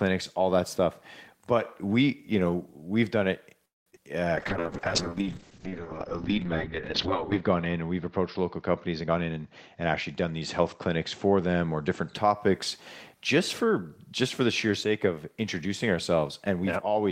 clinics, all that stuff. But we, you know, we've done it uh, kind of as a lead you know a lead magnet as well we've gone in and we've approached local companies and gone in and, and actually done these health clinics for them or different topics just for just for the sheer sake of introducing ourselves and we've yep. always